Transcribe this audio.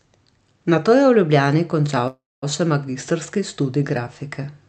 Nato je v Ljubljani končal še magistrski študij grafike.